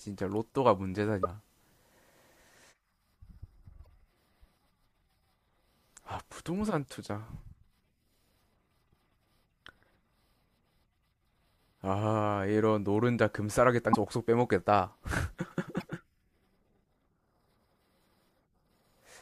진짜 로또가 문제다, 진짜. 아, 부동산 투자. 아, 이런 노른자 금싸라기 땅들만 쏙쏙 빼먹겠다.